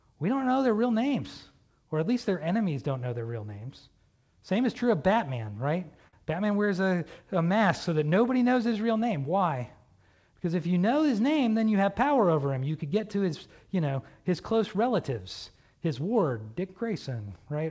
We don't know their real names, or at least their enemies don't know their real names. Same is true of Batman, right? Batman wears a, a mask so that nobody knows his real name. Why? Because if you know his name, then you have power over him. You could get to his, you know, his close relatives his ward, Dick Grayson, right,